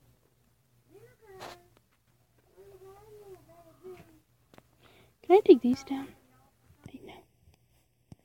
take these down? Wait, no.